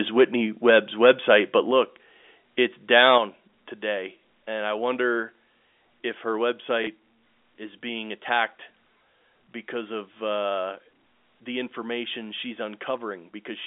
is Whitney Webb's website, but look, it's down today. And I wonder if her website is being attacked because of uh, the information she's uncovering because